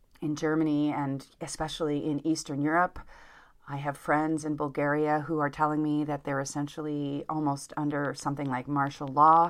in Germany and especially in Eastern Europe. I have friends in Bulgaria who are telling me that they're essentially almost under something like martial law.